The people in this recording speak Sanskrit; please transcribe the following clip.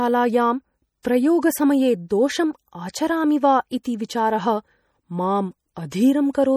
प्रयोगसमये दोषम् आचरामि वा इति विचारः माम् अधीरं करोति।